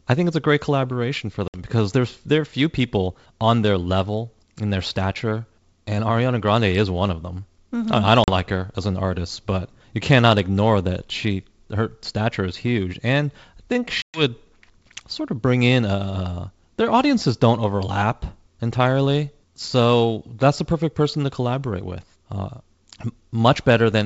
I think it's a great collaboration for them because there's there are few people on their level in their stature, and Ariana Grande is one of them. Mm-hmm. I, I don't like her as an artist, but you cannot ignore that she her stature is huge, and I think she would sort of bring in a their audiences don't overlap entirely, so that's the perfect person to collaborate with. Uh, much better than